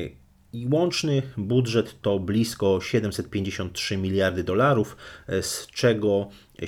I łączny budżet to blisko 753 miliardy dolarów, e, z czego